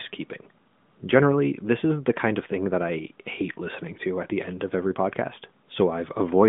housekeeping. Generally, this is the kind of thing that I hate listening to at the end of every podcast, so I've avoided